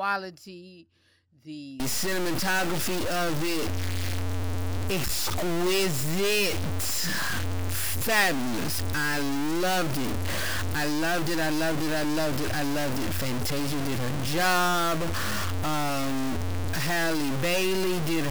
quality the cinematography of it exquisite fabulous i loved it I loved it. I loved it. I loved it. I loved it. Fantasia did her job. Um, Halle Bailey did